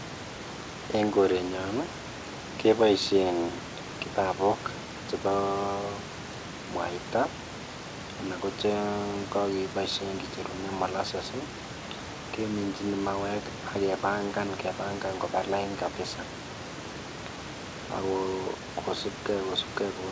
En korenyon keboishen kibabook chebo mwaita anan kochon kokeboishen kicherunen molasses keminjin mauwek akebangan kobalain kabisa ako kosipkee, kosipkee